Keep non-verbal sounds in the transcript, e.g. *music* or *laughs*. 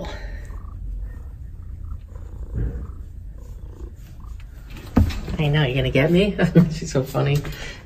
I know, you're gonna get me? *laughs* She's so funny.